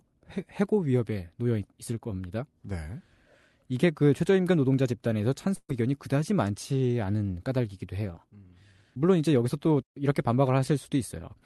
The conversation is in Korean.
해, 해고 위협에 놓여 있을 겁니다. 네. 이게 그 최저임금 노동자 집단에서 찬성 의견이 그다지 많지 않은 까닭이기도 해요. 물론 이제 여기서 또 이렇게 반박을 하실 수도 있어요.